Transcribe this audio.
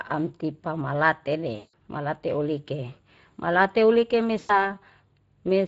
amtipamalate le malate ulike, malati ulike mesa